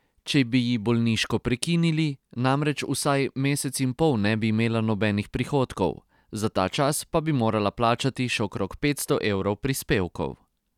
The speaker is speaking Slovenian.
Če bi ji bolniško prekinili, namreč vsaj mesec in pol ne bi imela nobenih prihodkov, za ta čas pa bi morala plačati še okrog petsto evrov prispevkov.